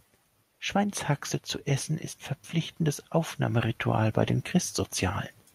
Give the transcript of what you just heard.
Schweinshaxe zu essen, ist verpflichtendes Aufnahmeritual bei den Christsozialen.